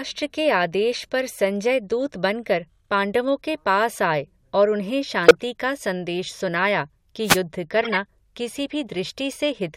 के आदेश पर संजय दूत बनकर, पांडवों के पास आए, और उन्हें शांति का संदेश सुनाया, कि युद्ध करना, किसी भी दृष्टि से